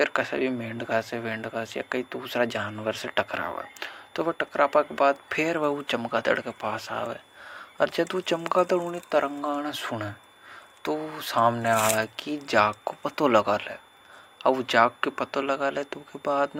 पेर किसा भी मेंडगा से, वेंडगा से या कई दूसरा जानवर से टक्रावे। तो वह टक्रापा के बाद फिर वह चमका दड़ के पास आवे। और जद वह चमका दड़ उन्हें तरंगान सुने। तो वह सामने आवे की जाक को पतो लगा ले। और वह जाक के पतो लगा ले तो के बाद